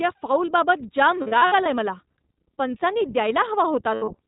त्या फाऊलबाबत जाम राग आलाय मला! पंचांनी द्यायला हवा होता तो.